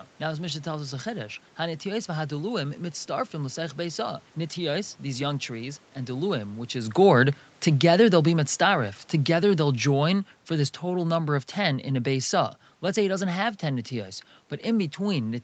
Now, as Mishnah tells us a Chiddush, Hanetiyos v'hadeluim mitstarfim l'sech Beisah. Netiyos, these young trees, and duluim, which is gourd, together they'll be mitzdarif. Together they'll join for this total number of 10 in a Beisah. Let's say he doesn't have 10 netiyos, but in between